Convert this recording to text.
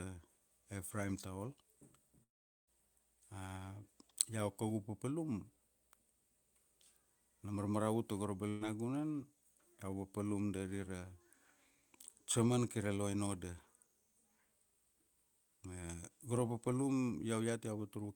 Ephraim Tavok, iau kaugu papalum, na marmaravut tago ra balana gunan, iau ga papalum dari ra, Chairman kai ra law and order. go ra papalum, iau iat iau vatur